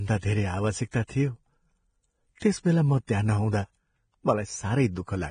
धेरै आवश्यकता थियो त्यसबेला म त्यहाँ नहुँदा मलाई सारै दुःख